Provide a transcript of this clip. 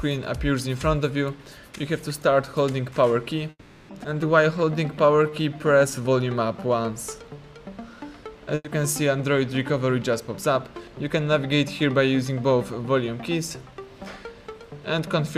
screen appears in front of you, you have to start holding power key and while holding power key press volume up once. As you can see Android recovery just pops up, you can navigate here by using both volume keys and confirm